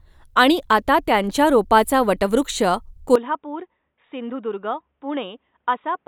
आणि आता त्यांच्या रोपाचा वटवृक्ष कोल्हापूर, सिंधदुर्ग, पुणे असा